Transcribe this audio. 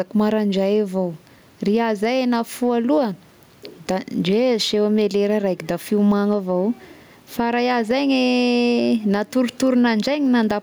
maraindray avao, raha iaho izay nahafoha aloha da ndresy eo amin'ny lera raiky dafy fiomagna avao, fa raha iaho zegny natoritory nandraigny